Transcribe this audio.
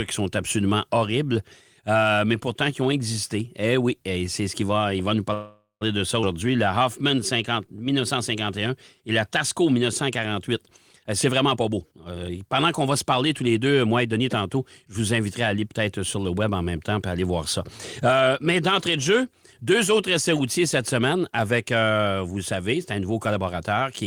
qui sont absolument horribles, mais pourtant qui ont existé. Eh oui, eh, c'est ce qu'il va, il va nous parler de ça aujourd'hui. La Hoffman 1951 et la Tasco 1948. C'est vraiment pas beau. pendant qu'on va se parler tous les deux, moi et Denis tantôt, je vous inviterai à aller peut-être sur le web en même temps pour aller voir ça. mais d'entrée de jeu, deux autres essais routiers cette semaine avec, vous le savez, c'est un nouveau collaborateur qui